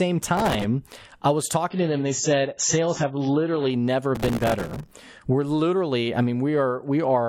same time, I was talking to them. They said, sales have literally never been better. We're literally, I mean, we are, we are